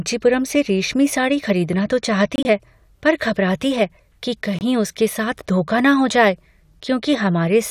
कांचीपुरम से रेशमी साड़ी खरीदना तो चाहती है पर घबराती है कि कहीं उसके साथ धोखा न हो जाए, क्योंकि हमारे